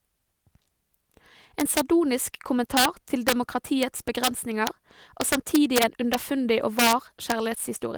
En sardonisk kommentar til demokratiets begrensninger, og samtidig en underfundig og vâr kjærlighetshistorie.